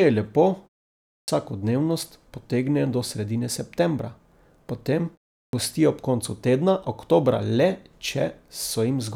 je lepo, vsakodnevnost potegnejo do sredine septembra, potem gostijo ob koncu tedna, oktobra le, če so jim